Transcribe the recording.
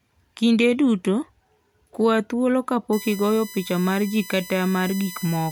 Kinde duto, kwa thuolo kapok igoyo picha mar ji kata mar gik moko.